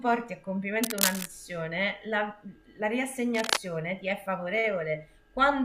porti a compimento una missione, la, la riassegnazione ti è favorevole. Quando